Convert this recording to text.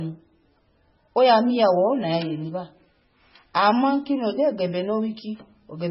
oya miyawu ho na yeni ba ama kini ogyo gebeni owihi,